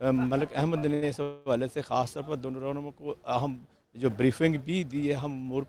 मलिक अहमद ने इस हवाले से ख़ास तौर पर दोनों को अहम जो ब्रीफिंग भी दी है हम मूर